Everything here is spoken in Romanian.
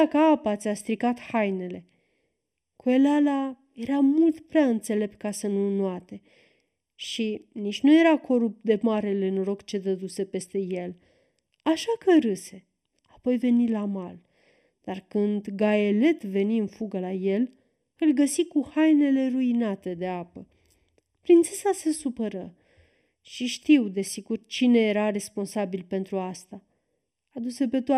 dacă apa ți-a stricat hainele. Coelala era mult prea înțelept ca să nu nuate și nici nu era corupt de marele noroc ce dăduse peste el. Așa că râse. Apoi veni la mal. Dar când Gaelet veni în fugă la el, îl găsi cu hainele ruinate de apă. Prințesa se supără și știu, desigur, cine era responsabil pentru asta aduse pe toate